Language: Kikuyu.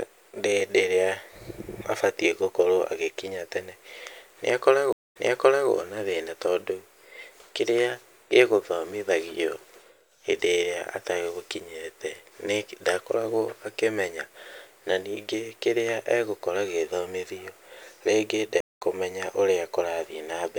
hĩndĩ ĩrĩa abatiĩ gũkorwo agĩkinya tene nĩakoragwo na thĩna tondũ, kĩrĩa gĩgũthomithagio hĩndĩ ĩrĩa ategũkinyĩte nĩ ndakoragwo akĩmenya, na ningĩ kĩrĩa egũkora gĩgĩthomithio rĩngĩ ndekũmenya ũrĩa kũrathiĩ na mbere